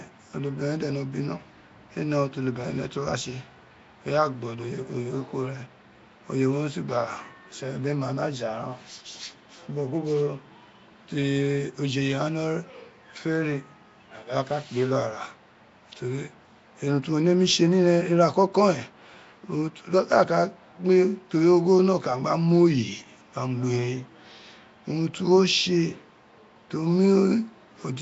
olo biren we de nọ, bonọ éé ne urun ti olobiren we ne to wa tse, oya gba oye we kuro ren, oye we o si gba tse edeina ni aja ren bokubo ti ojoye gha no fe re, aghan wa ka kpe luara ten urun ti wo nemi tse ni ira kọkọ ren àà ka teri ogho nokan gba mu oye gba mu gbe ireye urun ti wo tse to mi